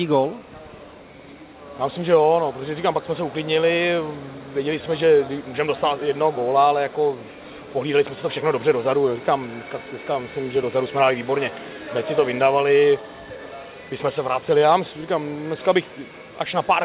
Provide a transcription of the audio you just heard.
gol? Já myslím, že jo, no, protože říkám, pak jsme se uklidnili, věděli jsme, že můžeme dostat jedno góla, ale jako pohlídali jsme se to všechno dobře dozadu. Říkám, dneska, dneska myslím, že dozadu jsme hráli výborně. Beci to vyndavali, My jsme se vraceli, já myslím, říkám, dneska bych až na pár